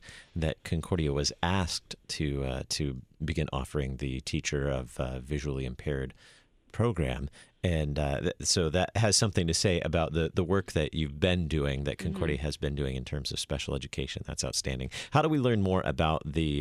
that Concordia was asked to uh, to begin offering the teacher of uh, visually impaired program, and uh, th- so that has something to say about the the work that you've been doing, that Concordia mm-hmm. has been doing in terms of special education. That's outstanding. How do we learn more about the